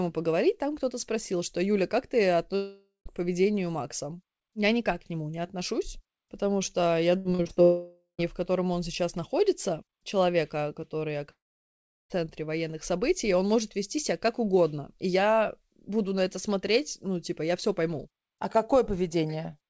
поговорить, там кто-то спросил, что Юля, как ты относишься к поведению Макса? Я никак к нему не отношусь, потому что я думаю, что в котором он сейчас находится, человека, который эпицентре военных событий, он может вести себя как угодно. И я буду на это смотреть, ну, типа, я все пойму. А какое поведение?